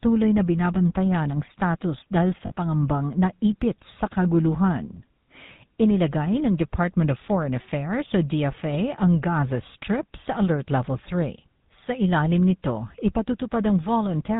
patuloy na binabantayan ng status dahil sa pangambang na ipit sa kaguluhan. Inilagay ng Department of Foreign Affairs o DFA ang Gaza Strip sa Alert Level 3. Sa ilalim nito, ipatutupad ang voluntary